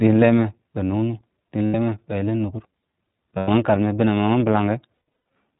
ɪng lɛmɛ bə nʊng-nʉng dɪng ɪng lɛɛ mɛ bə nʊg nʊkʊr, bə məng kəlmɛ bɪnɛng bə məng bɪləngɛ,